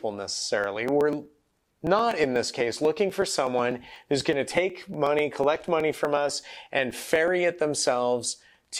necessarily? We're not in this case looking for someone who's going to take money, collect money from us, and ferry it themselves